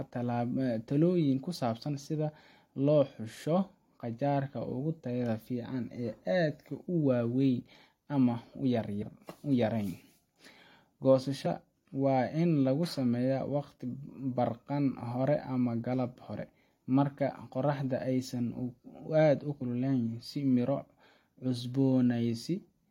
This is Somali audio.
talooyin ku saabsan sida loo xusho qajaarka ugu tayada fiican, oo aan aad u weynayn ama aad u yarayn. Goosashada waa in lagu sameeyaa waqti barqan hore ama galab hore, marka qorraxda aysan aad u kululayn, si miro cusboonaysi